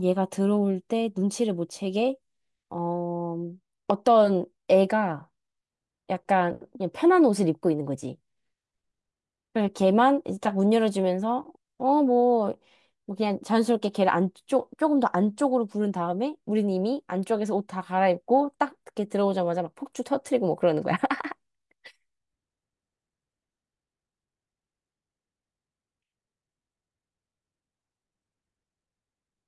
얘가 들어올 때 눈치를 못 채게, 어, 어떤 애가 약간 그냥 편한 옷을 입고 있는 거지. 그래서 걔만 이제 딱 문 열어주면서, 어, 뭐, 뭐 그냥 자연스럽게 걔를 안쪽, 조금 더 안쪽으로 부른 다음에, 우린 이미 안쪽에서 옷 다 갈아입고, 딱 이렇게 들어오자마자 막 폭죽 터트리고 뭐 그러는 거야.